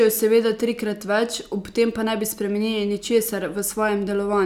seveda trikrat več, ob tem pa ne bi spremenili ničesar v svojem delovanju.